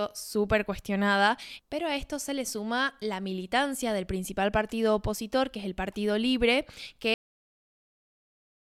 súper cuestionada, pero a esto se le suma la militancia del principal partido opositor, que es el Partido Libre, que